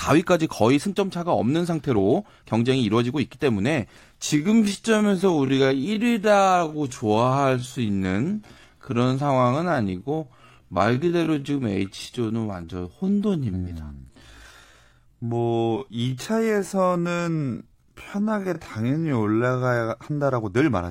4위까지 거의 승점 차가 없는 상태로 경쟁이 이루어지고 있기 때문에 지금 시점에서 우리가 1위라고 좋아할 수 있는 그런 상황은 아니고 말 그대로 지금 H조는 완전 혼돈입니다. 음. 뭐 2차 예선은 편하게 당연히 올라가야 한다라고 늘